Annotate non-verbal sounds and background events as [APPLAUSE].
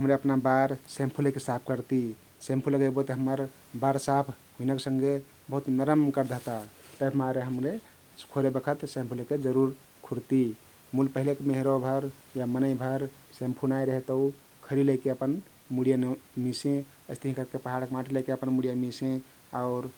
हम्रे अपना बार स्याम्फु लैके साफ करती । स्याम्फु लगैबोत हम्मर बार साफ हुइनाके सँघे बहुत नरम कर देहता । तभिमारे हम्रे खोरे बखत स्याम्फु लैके जरुर खुरती मुल पहिलेक मेहरुवाभर या मनैभर स्याम्फु नाई रहे तउ खरी लैके अपन मुडिया [UNINTELLIGIBLE] मिसें । अइस्तहिं करके पहाडक माटी लैके अपन मुडिया मिसें आउर